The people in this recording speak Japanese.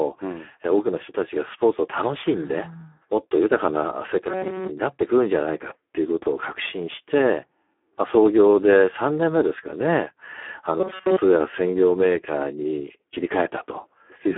うん、多くの人たちがスポーツを楽しんで、うん、もっと豊かな世界になってくるんじゃないかっていうことを確信して、まあ、創業で3年目ですかね、あの、スポーツウェア専業メーカーに切り替えたというふ